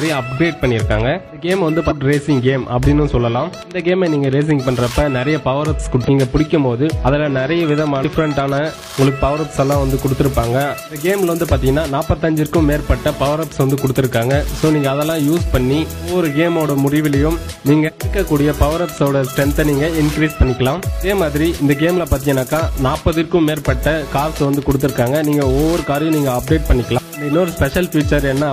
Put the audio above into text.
நிறைய அப்டேட் பண்ணியிருக்காங்க இந்த கேம் வந்து ரோட் ரேசிங் கேம் அப்படின்னு சொல்லலாம் இந்த கேமை நீங்கள் ரேசிங் பண்ணுறப்ப நிறைய பவர் அப்ஸ் நீங்கள் பிடிக்கும் போது அதில் நிறைய விதமாக டிஃப்ரெண்ட்டான உங்களுக்கு பவர் அப்ஸ் எல்லாம் வந்து கொடுத்துருப்பாங்க இந்த கேமில் வந்து பார்த்தீங்கன்னா நாற்பத்தஞ்சிற்கும் மேற்பட்ட பவர் அப்ஸ் வந்து கொடுத்துருக்காங்க ஸோ நீங்கள் அதெல்லாம் யூஸ் பண்ணி ஒவ்வொரு கேமோட முடிவிலையும் நீங்கள் இருக்கக்கூடிய பவர் அப்ஸோட ஸ்ட்ரென்த்தை நீங்கள் இன்க்ரீஸ் பண்ணிக்கலாம் அதே மாதிரி இந்த கேமில் பார்த்தீங்கன்னாக்கா நாற்பதிற்கும் மேற்பட்ட கார்ஸ் வந்து கொடுத்துருக்காங்க நீங்கள் ஒவ்வொரு காரையும் நீங்கள் அப்டேட் பண்ணிக்கலாம் இன்னொரு ஸ்பெஷல் ஃபியூச்சர் என்ன